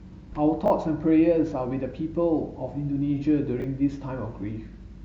our thoughts and prayers are with the people of Indonesia during this time of grief